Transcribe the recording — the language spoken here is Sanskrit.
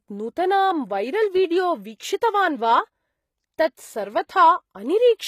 नूतनां वैरल्वीडियो वीक्षितवान् वा? तत् सर्वथा अनिरीक्षितम्